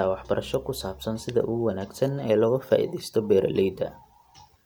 waxbarasho ku saabsan sida ugu wanaagsan ee looga faa'iidaysto beeralayda.